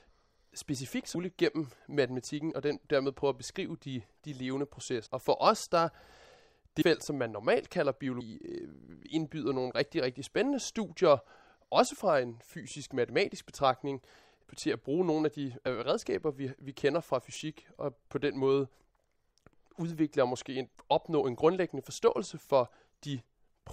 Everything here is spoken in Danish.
specifikt som muligt gennem matematikken, og den, dermed prøve at beskrive de, de levende processer. Og for os, der det felt, som man normalt kalder biologi, øh, indbyder nogle rigtig, rigtig spændende studier, også fra en fysisk-matematisk betragtning, til at bruge nogle af de redskaber, vi, vi kender fra fysik, og på den måde udvikle og måske en, opnå en grundlæggende forståelse for de